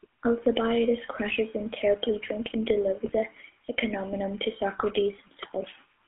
Alcibiades crashes in, terribly drunk, and delivers a encomium to Socrates himself.